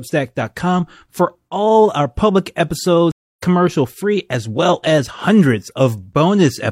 for all our public episodes commercial free as well as hundreds of bonus